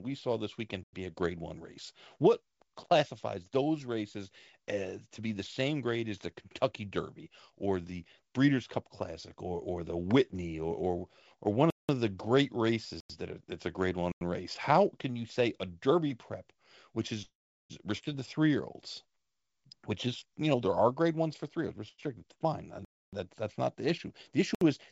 we saw this weekend be a grade one race? What classifies those races as to be the same grade as the Kentucky Derby or the Breeders' Cup Classic or or the Whitney or or, or one of the great races that are, that's a Grade One race. How can you say a Derby prep, which is restricted to three year olds, which is you know there are Grade Ones for three year olds restricted, fine. that that's not the issue. The issue is